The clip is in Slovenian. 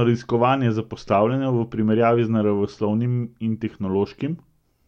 raziskovanje zapostavljeno v primerjavi z naravoslovnim in tehnološkim?